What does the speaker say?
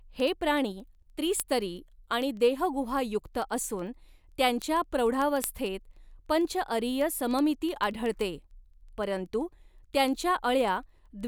हे प्राणी त्रिस्तरी आणि देहगुहायुक्त असून त्यांच्या प्रौढावस्थेत पंचअरिय सममिती आढळते परंतु त्यांच्या अळया